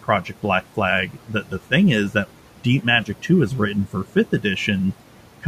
Project Black Flag. The, the thing is that Deep Magic 2 is written for 5th edition